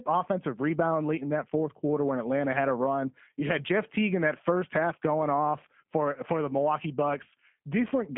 offensive rebound late in that fourth quarter when Atlanta had a run. You had Jeff Teague in that first half going off for, for the Milwaukee Bucks. Different